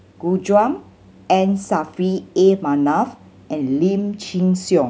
Gu Juan M Saffri A Manaf and Lim Chin Siong